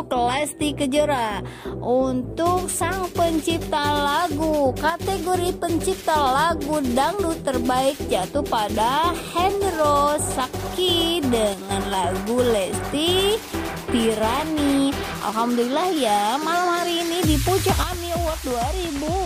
Lesti Kejora untuk sang pencipta lagu kategori pencipta lagu dangdut terbaik jatuh pada Hendro Saki dengan lagu Lesti Tirani. Alhamdulillah ya, malam hari ini di Puncak AMI Award